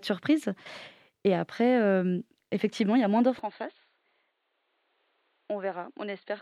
surprise. Et après, effectivement, il y a moins d'offres en face on verra. On espère